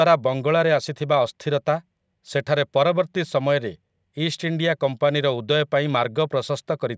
ବଙ୍ଗଳାରେ ଆସିଥିବା ଅସ୍ଥିରତା, ସେଠାରେ ପରବର୍ତ୍ତୀ ସମୟରେ ଇଷ୍ଟଇଣ୍ଡିଆ କମ୍ପାନୀର ଉଦୟପାଇଁ ମାର୍ଗ ପ୍ରଶସ୍ତ